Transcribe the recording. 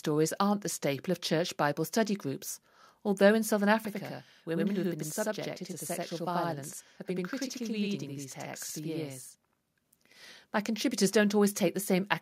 stories aren't the staple of church Bible study groups, although in southern Africa, women who have been subjected to sexual violence have been critically reading these texts for years. My contributors don't always take the same